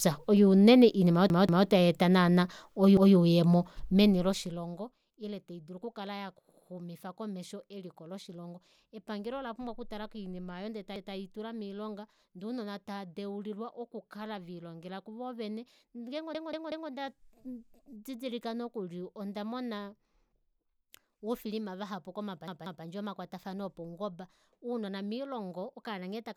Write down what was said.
oyo unene oinima aayo tayeeta naana oyuuyemo meni loshilongo ile taidulu oku kala yaxumifa komesho eliko loshilongo epangelo olapumbwa okutala koinima aayo ndee tayiitula moilonga ndee ounona tava deulilwa okukala velilongela kuvoo vene ngeenge onda didilika nonokuli ondamona ufilima vahapu komapandja omakwatafano opaungoba uunona moilongo okaana nghee taka